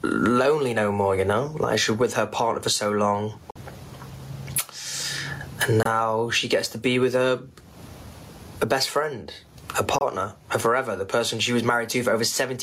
lonely no more, you know? Like, she was with her partner for so long. And now she gets to be with her, her best friend, her partner, her forever, the person she was married to for over 73